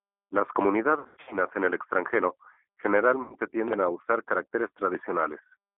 Las comunidades chinas en el extranjero generalmente tienden a usar caracteres tradicionales.